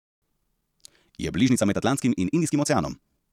Je bližnjica med Atlantskim in Indijskim oceanom.